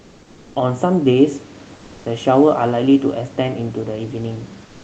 on some days the shower are likely to extend into the evening